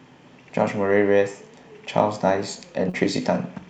George Murray Reith Charles Dyce and Tracey Tan